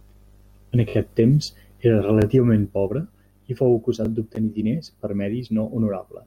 En aquest temps era relativament pobre i fou acusat d'obtenir diners per medis no honorables.